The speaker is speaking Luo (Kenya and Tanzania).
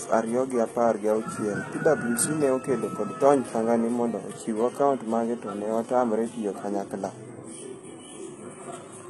ariyo gi apar gi auchiel, PWC ne okedo kod Tony Sanghani mondo ochiw akaunt mage to ne otamre tiyo kanyakla.